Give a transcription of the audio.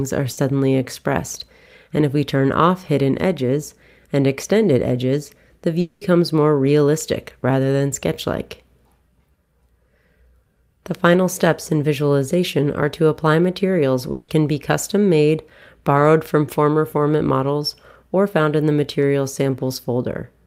are suddenly expressed, and if we turn off hidden edges and extended edges, the view becomes more realistic rather than sketch-like. The final steps in visualization are to apply materials can be custom made, borrowed from former FormIt models, or found in the material samples folder.